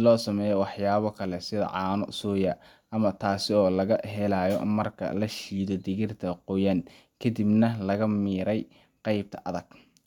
loo sameeyo waxyaabo kale sida caano soya ah, taas oo laga helayo marka la shiido digirta qoyan kadibna laga miiray qaybta adag.